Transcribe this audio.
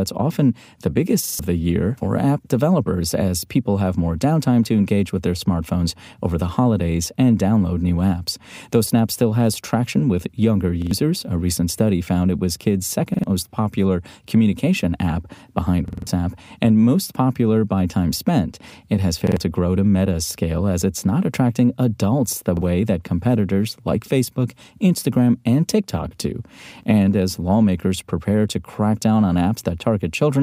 that's often the biggest of the year for app developers as people have more downtime to engage with their smartphones over the holidays and download new apps. Though Snap still has traction with younger users, a recent study found it was kids' second most popular communication app behind WhatsApp and most popular by time spent. It has failed to grow to Meta's scale as it's not attracting adults the way that competitors like Facebook, Instagram, and TikTok do. And as lawmakers prepare to crack down on apps that target children,